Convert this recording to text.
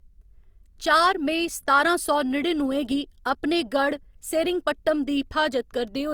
चार मेई सतारां सौ नड़िनुए गी अपने गढ़ सेरिंगपट्टम दी फ्हाजत करदे